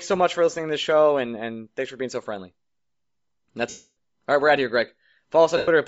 so much for listening to the show and and thanks for being so friendly. And that's All right, we're out of here, Greg. Follow us on Twitter at